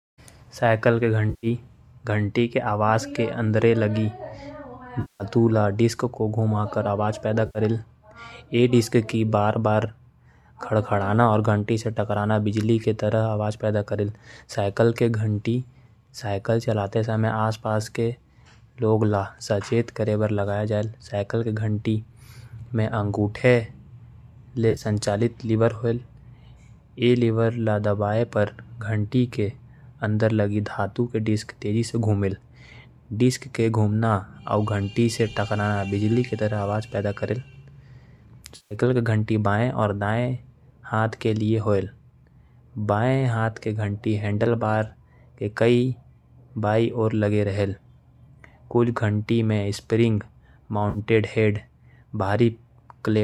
साइकिल के घंटी अंगूठा या तर्जनी ले दबाये। म घंटी के अंदर मेटल डिस्क ल घुमाथे। ए डिस्क के रोटेशन ले घंटी टकरा जाथे अउ लाने लाने के